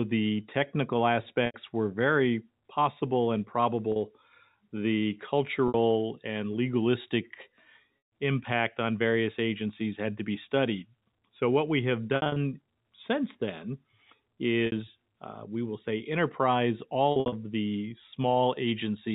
the technical aspects were very possible and probable, the cultural and legalistic impact on various agencies had to be studied. So, what we have done since then is uh, we will say enterprise all of the small agencies